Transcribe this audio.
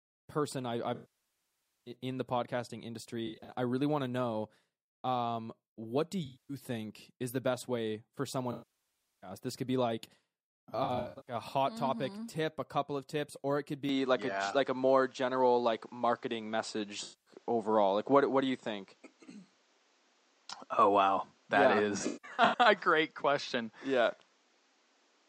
person I, have in, the podcasting industry, and I really want to know um, what do think is the best way for someone This could be like uh, like oh. a hot topic mm-hmm. tip, a couple of tips, or it could be like yeah. a like a more general like marketing message, overall. Like what what do you think? Oh wow, that yeah. is a great question. Yeah.